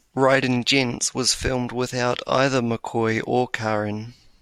"Ridin' Gents" was filmed without either McCoy or Kaaren.